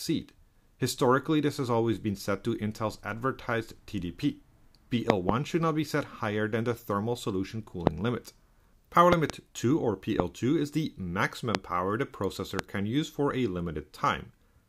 exceed. Historically, this has always been set to Intel's advertised TDP. PL1 should not be set higher than the thermal solution cooling limit. Power limit 2 or PL2 is the maximum power the processor can use for a limited time.